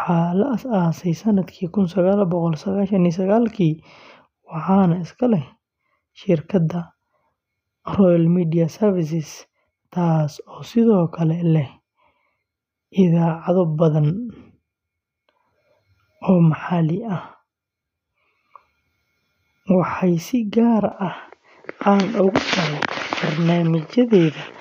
Waxaa la aasaasay sanadkii kun sagaal boqol sagaashan iyo sagaalki, waxaana iska leh shirkadda Royal Media Services, taasoo sidoo kale leh idaacado badan oo maxalli ah. Citizen TV waxay si gaar ah caan ugu tahay barnaamijyadeeda